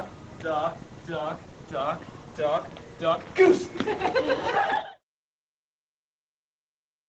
duck, duck, duck, duck, duck, goose. okay,